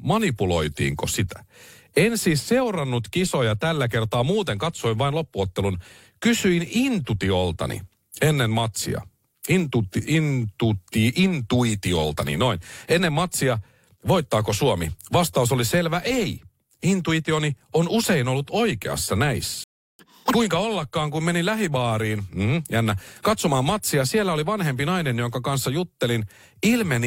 manipuloitiinko sitä. En siis seurannut kisoja tällä kertaa, muuten katsoin vain loppuottelun. Kysyin intutioltani ennen matsia. Intuti, intuti, intuitioltani, noin. Ennen matsia, voittaako Suomi? Vastaus oli selvä, ei. Intuitioni on usein ollut oikeassa näissä. Ja kuinka ollakaan, kun menin lähibaariin, mm, jännä, katsomaan matsia, siellä oli vanhempi nainen, jonka kanssa juttelin, ilmeni,